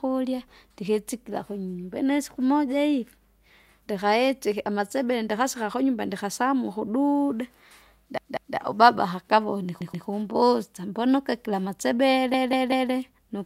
ikyakurya, ndikitsikira kunyumba ine isiku moja iji? ndikaetse amasebele ndikahasaka kunyumba ndikasaka ndikamuka ududa, nda- ubaba akakavone kumbotsa mbonoke kira masebele,